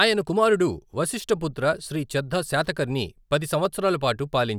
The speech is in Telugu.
ఆయన కుమారుడు వసిష్ఠపుత్ర శ్రీ చద్దా శాతకర్ణి పది సంవత్సరాలపాటు పాలించారు.